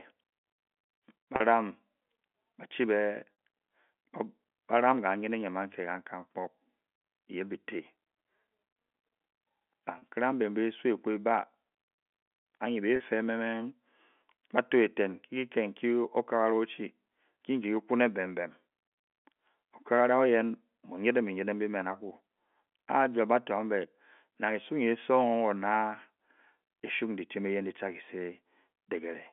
ba ram ka nyin enyam anke kantean kpok bi-yip bife. bakire ambe mbé esu eku eba anyi befe bafo eten ke kiked nki oka gara o-shi nki kii kunê bem bem okagara oyea mo. nyden binyden mu-men ghu ajuob ba to ambe nang esri nye-sung ng esun bityen eyen ditaha kisu deteere